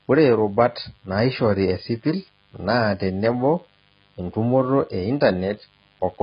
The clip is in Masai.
Ore rubat naaishori esipil naa tenebo, entumoto eintanet